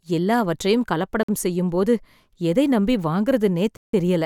எல்லாவற்றையும் கலப்படம் செய்யும்போது எதை நம்பி வாங்குறதுன்னே தெரியல